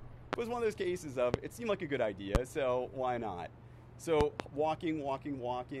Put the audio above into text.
It was one of those cases of it seemed like a good idea, so why not? So, walking, walking, walking,